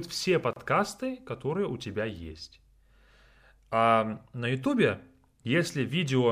все подкасты, которые у тебя есть. А на ютубе, если видео